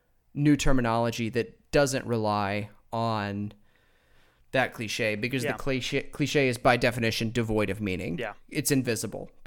new terminology that doesn't rely on that cliche because yeah. the cliche cliche is by definition devoid of meaning. Yeah. It's invisible